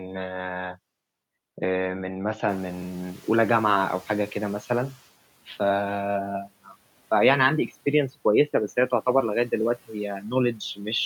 من آه، آه، من مثلا من اولى جامعه او حاجه كده مثلا ف فيعني عندي اكسبيرينس كويسه بس هي تعتبر لغايه دلوقتي هي نولج مش